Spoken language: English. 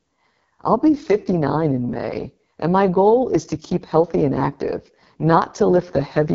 I'll be 59 in May, and my goal is to keep healthy and active, not to lift the heaviest